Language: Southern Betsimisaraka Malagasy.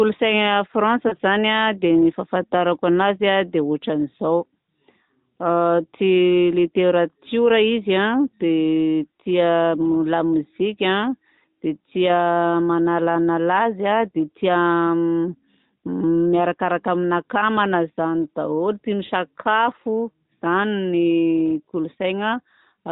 kolontsaina frantsa zany a dia ny fahafantarako anazy dia ohatran'izao tia literatiora izy a dia tia lamozika dia tia manalanala azy dia tia miarakaraka amin'ny akamana zany daholo tia miasakafo. Zany ny kolontsaina